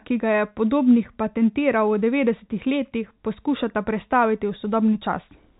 ki ga je Podobnik patentiral v devetdesetih letih, poskušata prestaviti v sodobni čas.